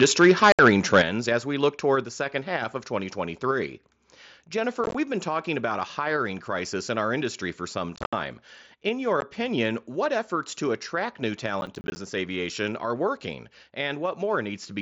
industry hiring trends as we look toward the second half of 2023. Jennifer, we've been talking about a hiring crisis in our industry for some time. In your opinion, what efforts to attract new talent to business aviation are working and what more needs to be